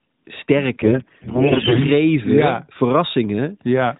sterke, Woorden. geschreven verrassingen. Ja